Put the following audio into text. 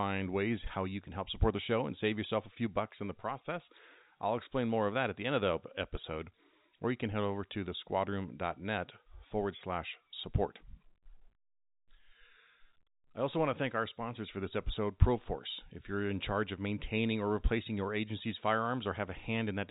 find ways how you can help support the show and save yourself a few bucks in the process, I'll explain more of that at the end of the episode, or you can head over to thesquadroom.net forward slash support. I also want to thank our sponsors for this episode, Proforce. If you're in charge of maintaining or replacing your agency's firearms or have a hand in that